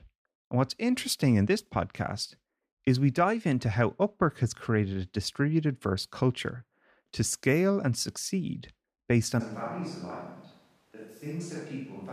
And what's interesting in this podcast is we dive into how Upwork has created a distributed verse culture to scale and succeed based on values alignment, the things that people